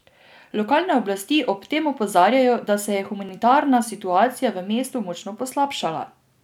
Lokalne oblasti ob tem opozarjajo, da se je humanitarna situacija v mestu močno poslabšala.